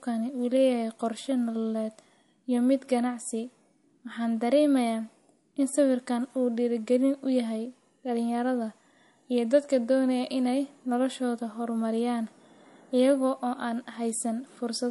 qofkani uu leeyahay qorshe nololeed iyo mid ganacsi. Waxaan dareemayaa in sawirkan uu dhiirigelin u yahay dhallinyarada iyo dadka doonaya in ay noloshooda horumariyaan iyaga oo aan haysan fursado